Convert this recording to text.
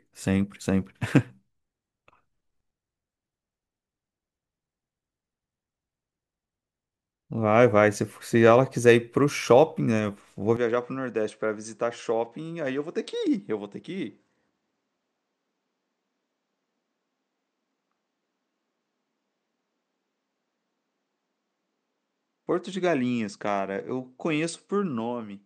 sempre, sempre. Vai, vai. Se, for- se ela quiser ir pro shopping, né? Vou viajar pro Nordeste pra visitar shopping, aí eu vou ter que ir, eu vou ter que ir. Porto de Galinhas, cara, eu conheço por nome.